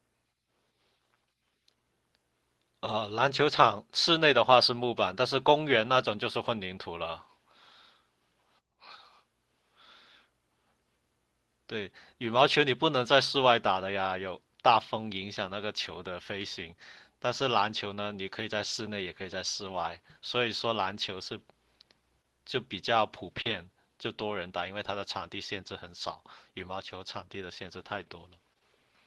呃，篮球场室内的话是木板，但是公园那种就是混凝土了。对，羽毛球你不能在室外打的呀，有大风影响那个球的飞行。但是篮球呢，你可以在室内，也可以在室外，所以说篮球是就比较普遍，就多人打，因为它的场地限制很少，羽毛球场地的限制太多了。